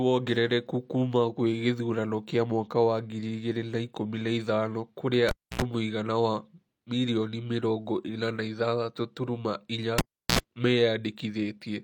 wongerereku kuuma gwĩ githurano kĩa mwaka wa ngiri igĩrĩ na ikũmi na ithano kũria mũigana wa milioni mirongo ĩna na ithathatũ turuma ina menyandĩkithĩtie.